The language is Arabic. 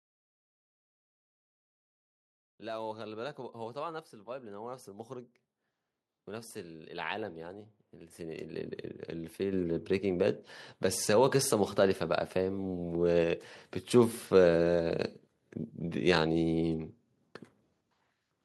لا هو خلي بالك هو هو طبعا نفس الفايب لان هو نفس المخرج ونفس ال- العالم يعني اللي سن- ال- ال- اللي في البريكنج باد بس هو قصة مختلفة بقى فاهم وبتشوف آه، د- يعني